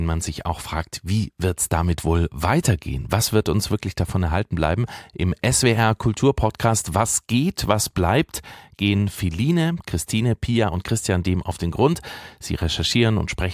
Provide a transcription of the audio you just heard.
man sich auch fragt, wie wird es damit wohl weitergehen? Was wird uns wirklich davon erhalten bleiben? Im SWR Kultur-Podcast Was geht, was bleibt, gehen Philine, Christine, Pia und Christian dem auf den Grund. Sie recherchieren und sprechen